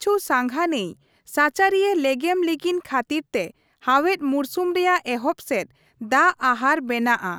ᱥᱟᱸᱜᱷᱟ ᱱᱟᱹᱭ ᱥᱟᱪᱟᱨᱤᱭᱟᱹ ᱞᱮᱜᱮᱢ ᱞᱤᱸᱜᱤᱱ ᱠᱷᱟᱹᱛᱤᱨᱛᱮ ᱦᱟᱣᱮᱫ ᱢᱩᱨᱥᱩᱢ ᱨᱮᱭᱟᱜ ᱮᱦᱚᱵ ᱥᱮᱫ ᱫᱟᱜᱼᱟᱦᱟᱨ ᱵᱮᱱᱟᱜ ᱟ